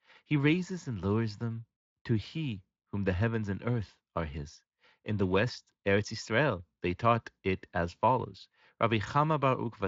He raises and lowers them to He whom the heavens and earth are His. In the West, Eretz Israel, they taught it as follows. Rabbi Chama Bar Ukva